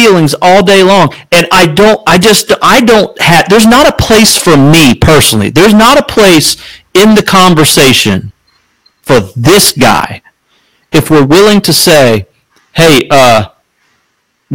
feelings all day long. And I don't, I just, I don't have, there's not a place for me personally. There's not a place in the conversation for this guy if we're willing to say, hey, uh,